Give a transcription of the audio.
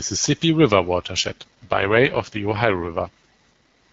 Mississippi River watershed, by way of the Ohio River.